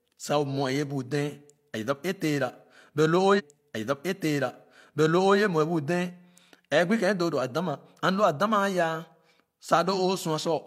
sa o muɛ ye bu dɛ̃ɛ̃ é da ẽẽ tera but lo o yɛ muɛ bu dɛɛ ɛɛ gbi ken adoo do a dam ma and lo a dam ama ya sa alo o sua sa o